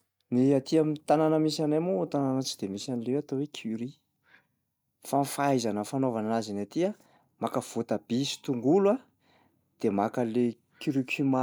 Ny aty am'tanàna misy anay moa tanana tsy de misy an'le hoe atao hoe curry, fa ny fahaizana fanaovana anazy ny aty a: maka voatabia sy tongolo a, de maka an'le curucuma